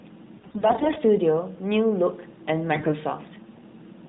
Butter Studio New Look and Microsoft